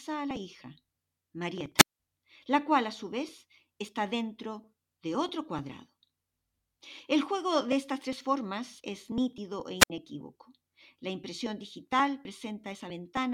a la hija, Marieta, la cual a su vez está dentro otro cuadrado. El juego de estas tres formas es nítido e inequívoco. La impresión digital presenta esa ventana